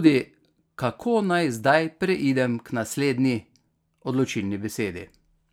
tudi, kako naj zdaj preidem k naslednji, odločilni besedi?